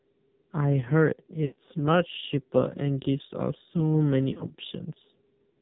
I heard it's much cheaper and gives us so many options